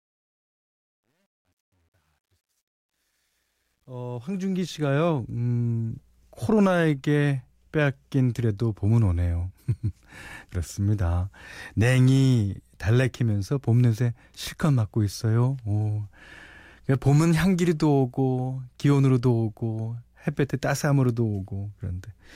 솔저 멘데스의 맛있긴 하다 들으셨어요. 어, 황준기 씨가요, 음, 코로나에게 빼앗긴 드레도 봄은 오네요. 그렇습니다. 냉이 달래키면서 봄 냄새 실컷 맡고 있어요. 오. 그러니까 봄은 향기로도 오고, 기온으로도 오고, 햇볕의 따스함으로도 오고, 그런데